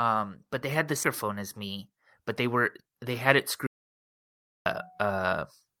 um, but they had the same microphone as me but they were they had it screwed a, a